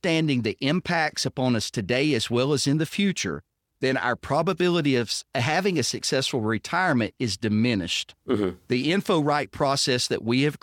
the impacts upon us today as well as in the future, then our probability of having a successful retirement is diminished. Mm-hmm. The Info Right process that we have